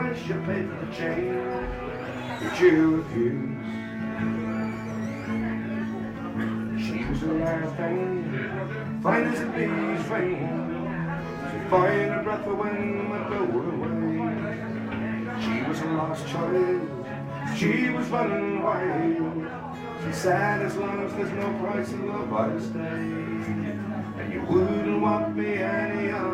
price you pay for the chain that you refuse. She was the last thing, fine as a bee's wing. Find a breath of wind that blew away She was a lost child She was running wild She said as long as there's no price in love I'll stay And you wouldn't want me any